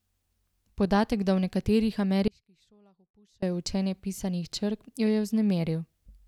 Podatek, da v nekaterih ameriških opuščajo učenje pisanih črk, jo je vznemiril.